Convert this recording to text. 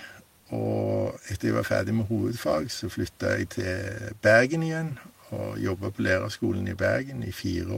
Og etter jeg var ferdig med hovedfag, så flytta jeg til Bergen igjen og jobba på Lærerskolen i Bergen i fire